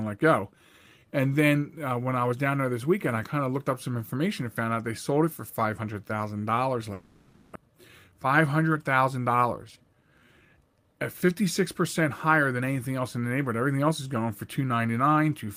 and let go. And then uh, when I was down there this weekend, I kind of looked up some information and found out they sold it for five hundred thousand dollars Five hundred thousand dollars at 56% higher than anything else in the neighborhood. Everything else is going for 299,